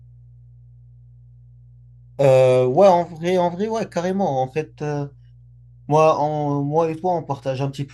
Euh, ouais, en vrai, en vrai, ouais, carrément. En fait. euh, Moi, on- moi et toi, on partage un petit peu